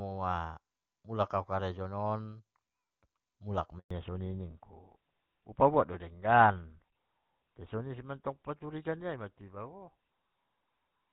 mulak au karejo non mulak maia soni nikku, upaboa do denggan, bo soni parcuriga nia i ma tu iba bo,